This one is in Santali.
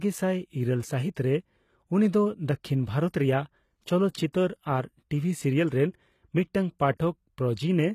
ᱵᱟᱨᱜᱮᱥᱟᱭ ᱤᱨᱟᱹᱞ ᱥᱟᱹᱦᱤᱛ ᱨᱮ, ᱩᱱᱤ ᱫᱚ ᱫᱟᱹᱠᱷᱤᱱ ᱵᱷᱟᱨᱚᱛ ᱨᱮᱭᱟᱜ ᱪᱚᱞᱚᱛᱪᱤᱛᱟᱹᱨ ᱟᱨ ᱴᱤᱵᱷᱤ ᱥᱤᱨᱤᱭᱟᱞ ᱨᱮᱱ ᱢᱤᱫᱴᱟᱝ ᱯᱟᱴᱷᱚᱠ ᱯᱨᱚᱡᱤᱱᱮ